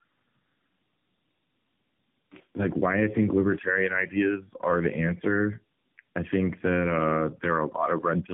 like why I think libertarian ideas are the answer. I think that uh, there are a lot of red